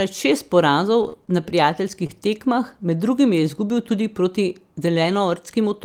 šest porazov na prijateljskih tekmah, med drugim je izgubil tudi proti Zelenortskim